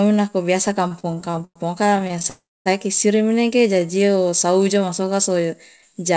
Ngomi nako biasa kampong kampong oka mia saeke isiri manege jaje saujo ma soka so ja